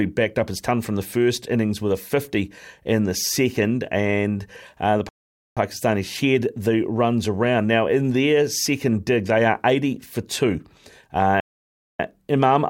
backed up his ton from the first innings with a 50 in the second. And uh, the Pakistanis shared the runs around. Now, in their second dig, they are 80 for 2. Uh, Imam